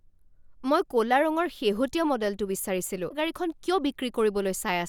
মই ক'লা ৰঙৰ শেহতীয়া মডেলটো বিচাৰিছিলোঁ। গাড়ীখন কিয় বিক্ৰী কৰিবলৈ চাই